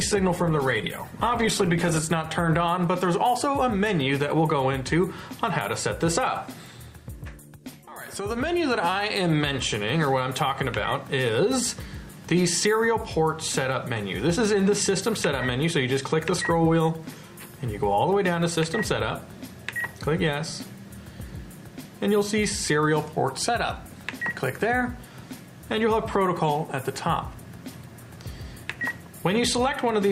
signal from the radio, obviously because it's not turned on, but there's also a menu that we'll go into on how to set this up. All right, so the menu that I am mentioning, or what I'm talking about, is the serial port setup menu. This is in the system setup menu, so you just click the scroll wheel and you go all the way down to system setup, click yes, and you'll see serial port setup. Click there, and you'll have protocol at the top. When you select one of these